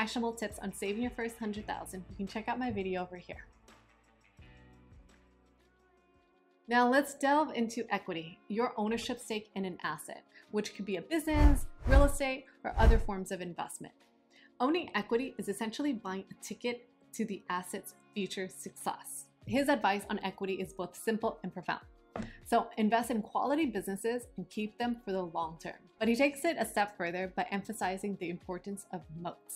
actionable tips on saving your first 100,000, you can check out my video over here. Now let's delve into equity, your ownership stake in an asset, which could be a business, real estate, or other forms of investment. Owning equity is essentially buying a ticket to the asset's future success. His advice on equity is both simple and profound. So invest in quality businesses and keep them for the long term. But he takes it a step further by emphasizing the importance of moats.